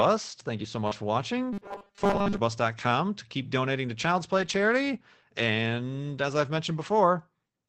Bust. Thank you so much for watching. Farlandsorbust.com to keep donating to Child's Play charity. And as I've mentioned before,